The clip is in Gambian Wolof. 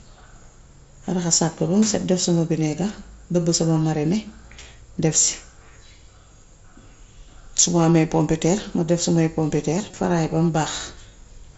raxasaat ko bam set def sama bineegar, dëbb sama marine def si. Su ma amee samay pompiteer ma def samay popiteer faraay bam baax